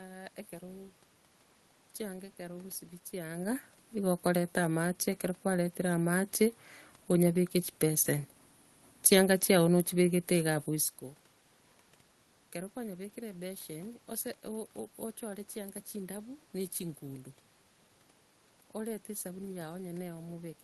ekeroo, chianga ekero ogosibia chianga, nigo okoreta amache, ekero kwaretire amache, onyabeke chibeseni. Chianga chiao nochibegete iga abwo isiko. Ekero kwanyabekire ebeseni, ochore chianga chindabu na chingundo. Orete esabuni yago, nonya ne omo obeke